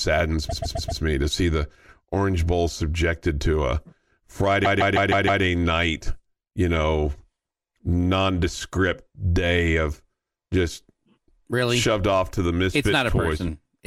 saddens me to see the Orange Bowl subjected to a Friday night, you know, nondescript day of just really shoved off to the misfit. It's not a toys. person.